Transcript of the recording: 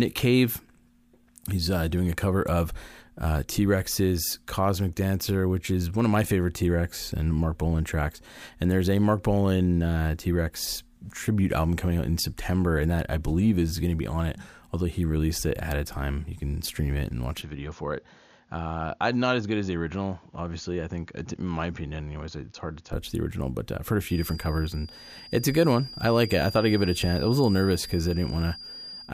Nick Cave. He's doing a cover of uh, T Rex's Cosmic Dancer, which is one of my favorite T Rex and Marc Bolan tracks. And there's a Marc Bolan uh, T Rex tribute album coming out in September, and that I believe is going to be on it. Although he released it ahead of time, you can stream it and watch the video for it. Uh, I'm not as good as the original, obviously. I think, uh, in my opinion, anyways, it's hard to touch the original, but uh, I've heard a few different covers, and it's a good one. I like it. I thought I'd give it a chance. I was a little nervous because I didn't want to I